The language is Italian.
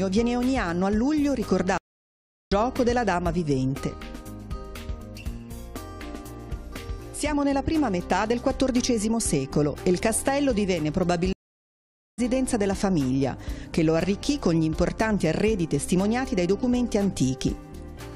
viene ogni anno a luglio ricordato gioco della Dama Vivente. Siamo nella prima metà del XIV secolo e il castello divenne probabilmente residenza della famiglia, che lo arricchì con gli importanti arredi testimoniati dai documenti antichi.